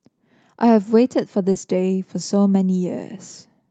I have waited for this day for so many years